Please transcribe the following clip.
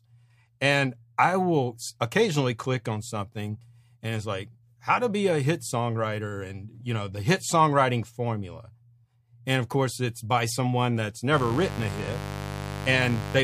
And I will occasionally click on something and it's like, how to be a hit songwriter and, you know, the hit songwriting formula. And of course, it's by someone that's never written a hit and they've